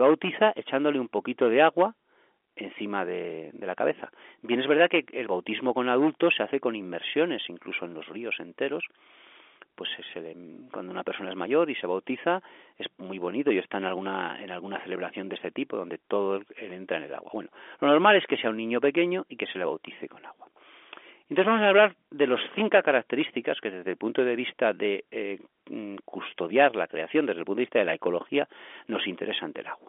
bautiza echándole un poquito de agua encima de, de, la cabeza. Bien, es verdad que el bautismo con adultos se hace con inmersiones, incluso en los ríos enteros, pues em, cuando una persona es mayor y se bautiza, es muy bonito. y está en alguna, en alguna celebración de este tipo donde todo él entra en el agua. Bueno, lo normal es que sea un niño pequeño y que se le bautice con agua. Entonces vamos a hablar de las cinco características que desde el punto de vista de eh, mm, custodiar la creación, desde el punto de vista de la ecología, nos interesa ante el agua.